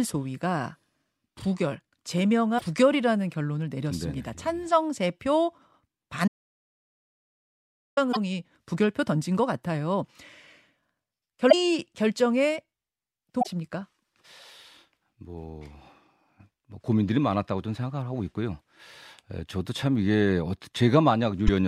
부결, 제명한 부결이라는 결론을 내렸습니다. 네네, 네. 찬성 세표 반대 민주당 3명이 부결표 던진 것 같아요. 이 결정에 동의하십니까? 뭐, 뭐 고민들이 많았다고 저는 생각을 하고 있고요. 저도 참 이게 어, 제가 만약 윤리위원이었다고